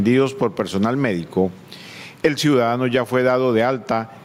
atendidos por personal médico. El ciudadano ya fue dado de alta